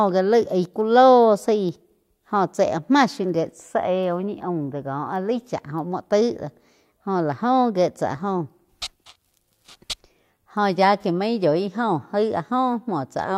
jóh já laig aih ku loh zaí óh tsai áh máh shiu gie tsá zá éh uh ñii aum có áh laig cha óh muo taig do joh lá óh gié tsá áh óh óh ya que main yoig óh gaí áh óh múo tsá áh